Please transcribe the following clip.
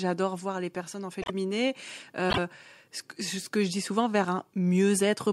J'adore voir les personnes en fait cheminer. Euh, ce que je dis souvent vers un mieux-être